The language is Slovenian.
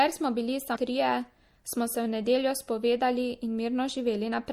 smo bili samo trije, smo se v nedeljo spovedali in mirno živeli